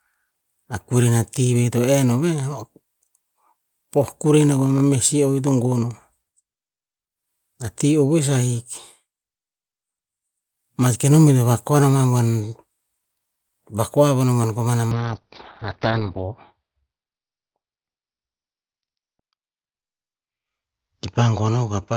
a kurenah ti veh to enn o veh, o pah kuren o meo meh sio veh ito gonn o, a ti ovoes ahik. Mat kenon ba ito vakuan nih boan vakuav i boan komana ma hatan boh, kipa gonn akuk a